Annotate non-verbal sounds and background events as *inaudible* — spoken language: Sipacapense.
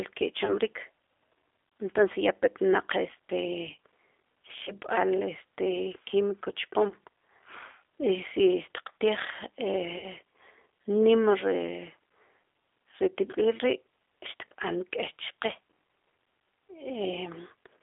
ki chomrik entons ya petnaq xib'al este quimico chpom i si xtiqtij *hesitation* nim re ri tib'lil ri' xtb'an k'ex chqe *hesitation*